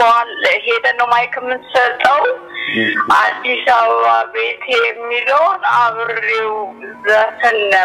በኋል ሄደን ነው ማይክ የምንሰጠው። አዲስ አበባ ቤት የሚለውን አብሬው ዘፍን